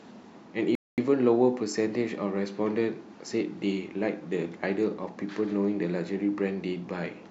an even lower percentage of respondents said they like the idea of people knowing the luxury brands they buy